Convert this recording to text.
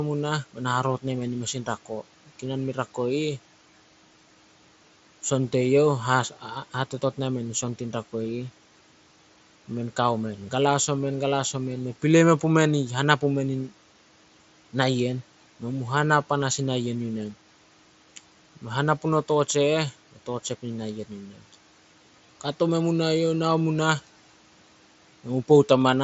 omu nah be na haroot ne men in mes in rako. Kinan muin rako ih. Son teyouh, hatetot nai men son tin rako i ih. Be men kao men. Galas omen galas omen. Mei pelei me pumen i hana pumen nayen. Men mu hana panas in nayen yu nen. No hana puno torch e eh, no torch sep nei na yen yunen. Kato me mu nai youh, nao mu nah. Men mu pout amanas,